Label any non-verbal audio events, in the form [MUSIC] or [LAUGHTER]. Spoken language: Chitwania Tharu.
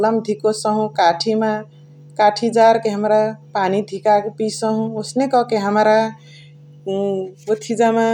मा धिकोसहु काटी मा काटी जार के हमरा पानी धिका के पिसहु ओसने क के हमरा [NOISE] ओथिजा मा